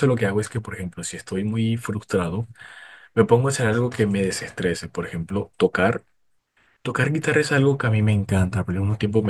lo que hago es que, por ejemplo, si estoy muy frustrado, me pongo a hacer algo que me desestrese. Por ejemplo, tocar. Tocar guitarra es algo que a mí me encanta, pero al mismo tiempo me